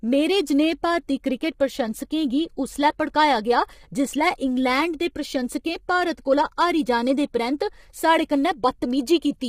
मेरे जनेहे भारती क्रिकट प्रशंसकें गी उसलै भड़काया गेआ जिसलै इंग्लैंड दे प्रशंसकें भारत कोला हारी जाने दे परैंत्त साढ़े कन्नै बदतमीजी कीती।